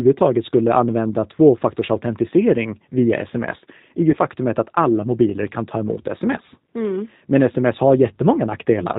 överhuvudtaget skulle använda tvåfaktorsautentisering via sms är ju faktumet att alla mobiler kan ta emot sms. Mm. Men sms har jättemånga nackdelar,